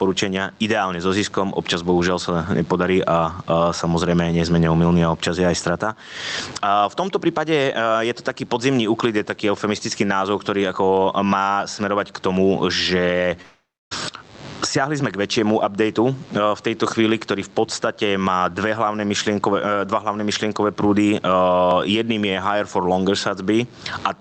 doporučenia. Ideálne so ziskom, občas bohužiaľ sa nepodarí a samozrejme nie sme neumilní a občas je aj strata. V tomto prípade je to taký podzimný úklid, je taký eufemistický názov, ktorý ako má smerovať k tomu, že Siahli sme k väčšiemu updateu e, v tejto chvíli, ktorý v podstate má dve hlavné myšlienkové, e, dva hlavné myšlienkové prúdy. E, jedným je higher for longer sadzby a